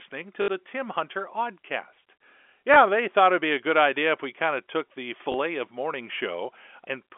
listening to the Tim Hunter Oddcast. Yeah, they thought it'd be a good idea if we kind of took the filet of morning show and put